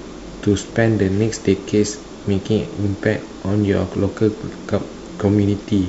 to spend the next decade making an impact on your local community